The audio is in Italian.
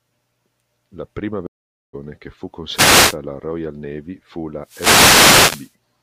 La prima versione che fu consegnata alla Royal Navy fu la F Ib.